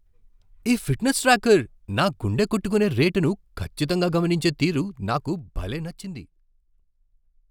ఈ fitness tracker నా గుండె కొట్టుకునే రేటును ఖచ్చితంగా గమనించే తీరు నాకు భలే నచ్చింది.